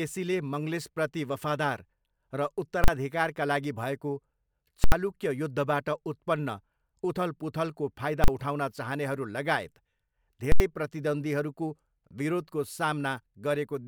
पुलकेसीले मङ्गलेशप्रति वफादार र उत्तराधिकारका लागि भएको चालुक्य युद्धबाट उत्पन्न उथलपुथलको फाइदा उठाउन चाहनेहरू लगायत धेरै प्रतिद्वन्द्वीहरूको विरोधको सामना गरेको